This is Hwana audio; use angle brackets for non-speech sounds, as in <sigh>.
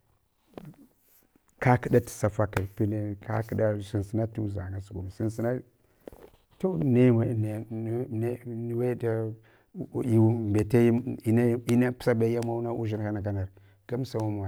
kaɗaf safakin pine kakɗa sunsuna tuʒanga zugun. <unintelligible> To ne naya <unintelligible> ina pusa bana yamawana uʒinhana kanare gamsa amawa